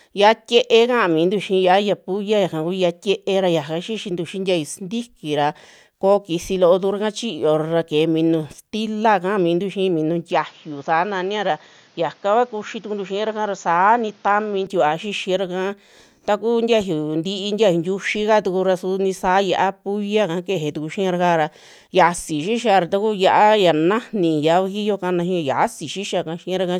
yia'a tiee kamintu xii yia'a ya pulla yaka kuu yia'a tiee ra, yaka xixinu xii tiayu sintiki ra ko'o kisi loo tukuraka chiyora ra keje minu stila kaamintu xii minu tiayu, saa naniara yakakua kuxi tukuntu xiiraka ra saa ni tami tikuaa xixiraka taku tiayu, tii tiayu ntiuyi kaa tukura su nisaa yia'a pullaka keje tuku xiiraka ra xiasi xixiara tukuu yia'a yaa najani, yia'a guajillo kaana xii yiasi xixiaka xiiraka